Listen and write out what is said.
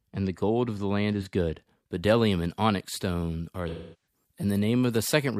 And the gold of the land is good. Bdellium and onyx stone are And the name of the second